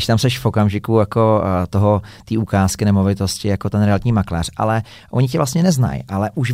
tam seš v okamžiku jako eh, toho, ty ukázky nemovitosti, jako ten realitní makléř, ale oni tě vlastně neznají, ale už